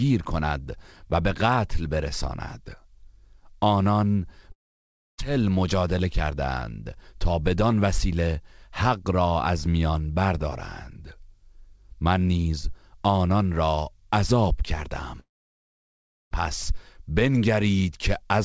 کند و به قتل برساند آنان باطل مجادله کردند تا بدان وسیله حق را از میان بردارند من نیز آنان را عذاب کردم پس بنگرید که